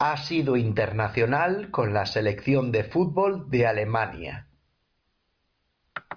Ha sido internacional con la Selección de fútbol de Alemania.